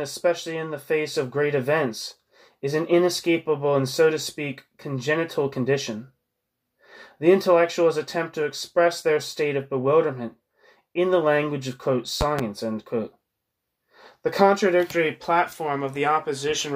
especially in the face of great events, is an inescapable and, so to speak, congenital condition. The intellectuals attempt to express their state of bewilderment in the language of, quote, science, quote. The contradictory platform of the opposition